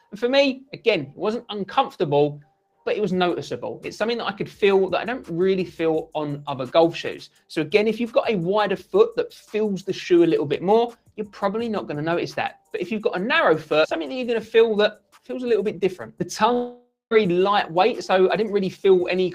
And for me, again, it wasn't uncomfortable, but it was noticeable. It's something that I could feel that I don't really feel on other golf shoes. So again, if you've got a wider foot that fills the shoe a little bit more, you're probably not gonna notice that. But if you've got a narrow foot, something that you're gonna feel that feels a little bit different. The tongue very lightweight, so I didn't really feel any